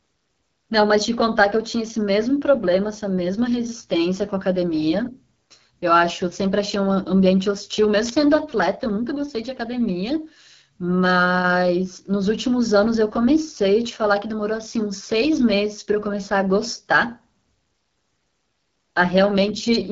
Não, mas te contar que eu tinha esse mesmo problema, essa mesma resistência com a academia. Eu acho, sempre achei um ambiente hostil, mesmo sendo atleta, eu nunca gostei de academia. Mas nos últimos anos eu comecei te falar que demorou assim uns seis meses para eu começar a gostar, a realmente